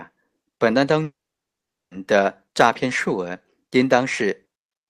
啊。本案当人的诈骗数额应当是